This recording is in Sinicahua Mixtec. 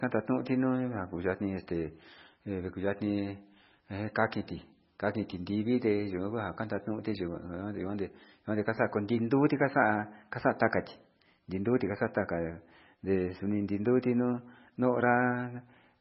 chikanda nuti nuu, njakuni este nakuyani ekakiti kakiti nrivi ndee yikuava kuanta ñuti yikuan ha njade onde njade kaxa'a tinduti njaxa'a xa'a xa'a takati dinduti nja taka ndexu ndiduti nuu nuu hora